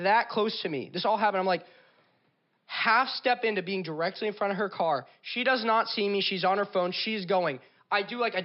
that close to me. This all happened. I'm like half step into being directly in front of her car. She does not see me. She's on her phone. She's going. I do like a